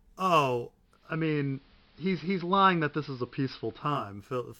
Oh, I mean, he's he's lying that this is a peaceful time fill,